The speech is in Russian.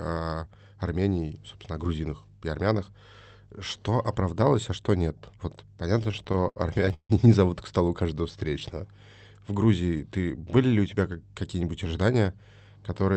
о Армении, собственно, о грузинах и армянах, что оправдалось, а что нет. Вот понятно, что армяне не зовут к столу каждого встречного. В Грузии ты были ли у тебя какие-нибудь ожидания, которые